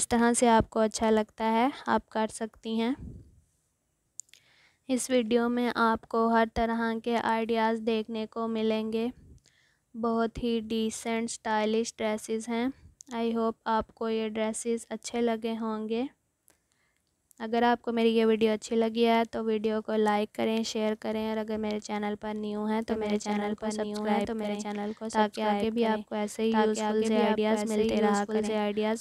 तरह से आपको अच्छा लगता है आप कर सकती हैं इस वीडियो में आपको हर तरह के आइडियाज़ देखने को मिलेंगे बहुत ही डिसेंट स्टाइलिश ड्रेसेस हैं आई होप आपको ये ड्रेसेस अच्छे लगे होंगे अगर आपको मेरी ये वीडियो अच्छी लगी है तो वीडियो को लाइक करें शेयर करें और अगर मेरे चैनल पर न्यू हैं तो मेरे चैनल को सब्सक्राइब करें ताकि आगे भी आपको ऐसे ही यूज़फुल से आइडियाज़ मिलते रहा करें